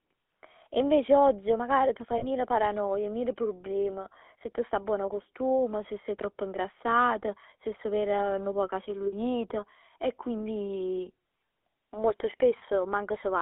E invece oggi magari t' faje meno paranoie, meno prublem. Si t' sta buon 'o costume, si t' si ingrassat, si s' ver nu poc 'a cellulit. E quindi molto spesso manc c'